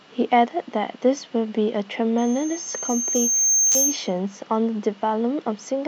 he added that this will be A tremendous complications on the development of